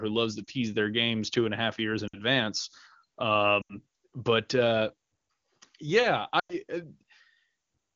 who loves to tease their games two and a half years in advance. Um, but uh, yeah, I, uh,